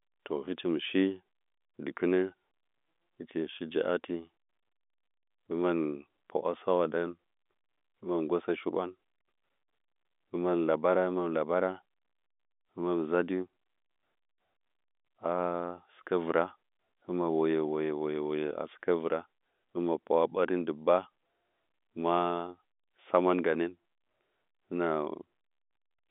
toh hɨchiw shi dɨkɨnə hɨchi shi ja'ah hɨn pwa'a sa'wa ndan im nggosə shiɓwan himə labaramə labara hɨmən zadɨ are sɨkə vɨra hɨmə wəye wəye asɨkə vɨra hɨmən pwa'a ɓarin gba maa faman ganən